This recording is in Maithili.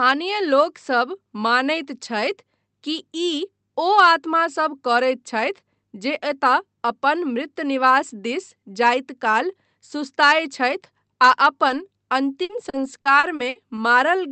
स्थानीय लोकसभ मानैत छथि कि ई ओ आत्मासभ करैत छथि जे एतय अपन मृतनिवास दिस जायत काल सुस्ताय छथि आ अपन अन्तिम संस्कारमे मारल